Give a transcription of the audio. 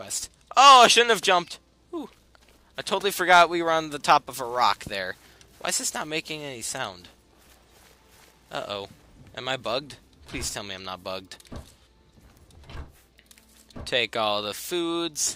quest. Oh, I shouldn't have jumped. Ooh. I totally forgot we were on the top of a rock there. Why is this not making any sound? Uh-oh. Am I bugged? Please tell me I'm not bugged. Take all the foods,